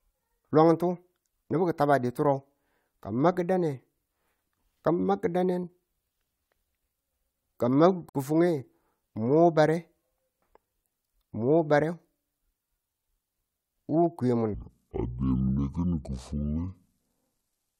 longutu nubu ki̱ tabi turub ka ng ma kidane ka ma kidane ka a ma kofon nge mwan wu bare mwan wu bare wo kwiyemun a be mwun ki̱nin ki̱fwiyung